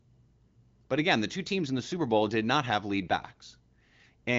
But again, the two teams in the Super Bowl did not have lead backs.